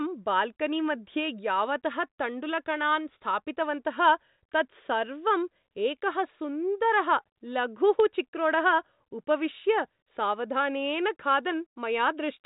बाल्कनीमध्ये यावतः तण्डुलकणान् स्थापितवन्तः तत् सर्वं एकः सुन्दरः लघुः चिक्रोडः उपविश्य सावधानेन खादन् मया दृष्टः।